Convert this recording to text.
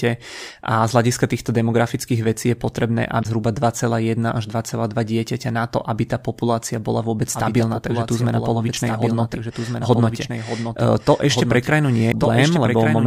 a z hľadiska týchto demografických vecí je potrebné, aby zhruba 2,1 až 2,2 dieťaťa na to, aby tá populácia bola vôbec stabilná, takže tu sme na polovičnej hodnoty, hodnote. E, to ešte pre krajinu nie problém, lebo